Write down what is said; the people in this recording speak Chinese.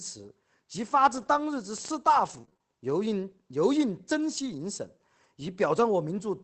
词。即发自当日之士大夫，尤应尤应珍惜营神，以表彰我民族